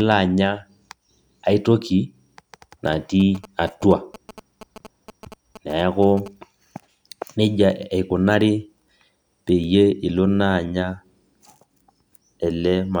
anya aitoki, natii atua. Neeku nejia eikunari peyie ilo naanya ele